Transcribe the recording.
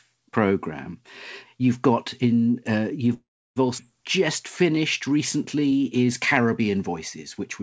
program. You've got in, uh, you've also just finished recently is Caribbean Voices, which